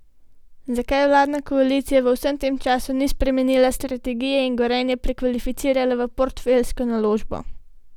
Zakaj vladna koalicija v vsem tem času ni spremenila strategije in Gorenja prekvalificirala v portfeljsko naložbo?